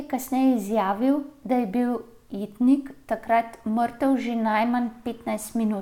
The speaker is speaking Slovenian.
kasneje izjavil, da je bil jetnik takrat mrtev že najmanj petnajst minut